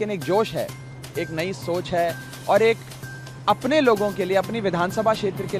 एक जोश है एक नई सोच है और एक अपने लोगों के लिए अपनी विधानसभा क्षेत्र के